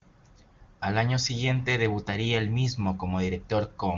Al año siguiente debutaría el mismo como director con